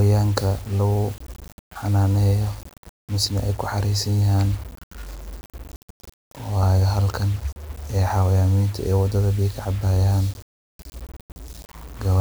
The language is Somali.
xawayanka lagu xananeyo misne ay kuxareysan yahaan waye halkan ee xawanyaminta ee wadada biiyo kacabayaan